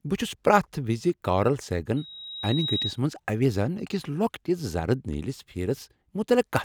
بہٕ چھس پرٛیتھ وِزِ کارل سیگن انہ گٔٹس منٛز اویزان أکس لۄکٹس زرٕد نیٖلس پھیرِس متعلق کتھ